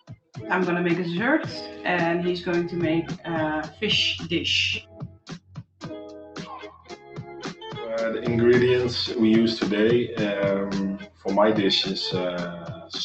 I'm gonna make a dessert and he's going to make a fish dish. Uh, the ingredients we use today um, for my dish is uh,